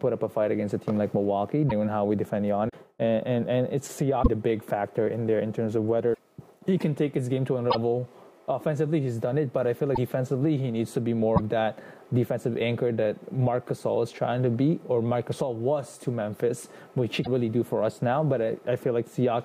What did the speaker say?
put up a fight against a team like Milwaukee, depending on how we defend Giannis. And and, and it's Siakam's the big factor in there in terms of whether he can take his game to another level. Offensively, he's done it, but I feel like defensively, he needs to be more of that defensive anchor that Marc Gasol is trying to be, or Marc Gasol was to Memphis, which he really do for us now. But I, I feel like Siakam